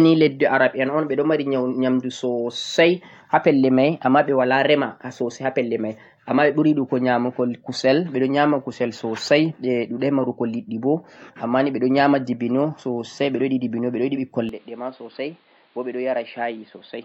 ni leddi Arab en un ɓe ɗon mari nyamdu sosai ha pelle mai amma ni ɓe wala rema ha pelle mai ammani ɓe ɓuri nyamugo kusel, ɓeɗo nyama kusel sosai, ɓe ɗuɗai marugo liɗɗi bo ammani ɓe ɗon nyama dibino sosai, ɓe ɗon yiɗi dibino, ɓe ɗon yiɗi ɓikkon leɗɗe ma sosai bo ɓe yara shayi sosai.